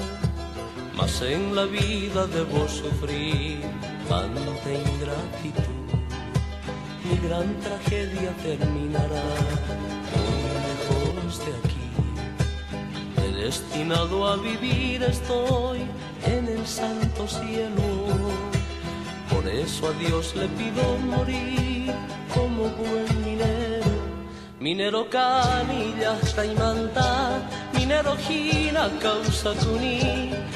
Mas en la vida debo sufrir de ingratitud mi gran tragedia terminará. muy lejos de aquí, Destinado a vivir estoy en el santo cielo. Por eso a Dios le pido morir como buen minero. Minero y taimanta, minero gira causa tuní,